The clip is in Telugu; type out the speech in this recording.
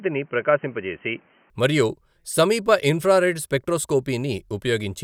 కాంతిని ప్రకాశింపజేసి మరియు సమీప ఇన్ఫ్రారెడ్ స్పెక్ట్రోస్కోపీని ఉపయోగించి